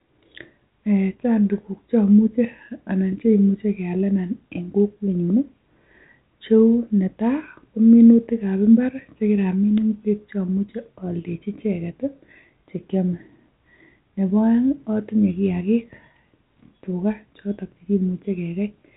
Chang tuguk cheomuche anan chekimuche kealenan en kokwenyun, cheu netai: ko minutikab mbar che kiramin ingwek cheomuche oldechi icheget che kyome, nebo oeng otinye kiyakik; tuga choto chekimuche kegei ak